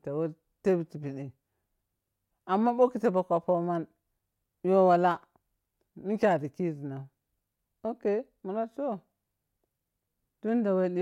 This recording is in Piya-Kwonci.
ta wari tebi ti pidi, amma bho ka tebi ka pomun yawala mike ari kirinan mundo toh, tundu whe ɗiyo